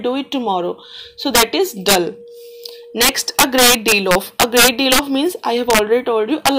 do it tomorrow so that is dull next a great deal of a great deal of means I have already told you a